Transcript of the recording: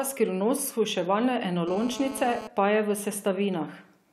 skrivnost shujševalne enolončnice pa je v sestavinah.